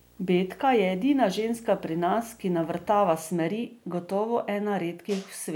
Betka je edina ženska pri nas, ki navrtava smeri, gotovo ena redkih v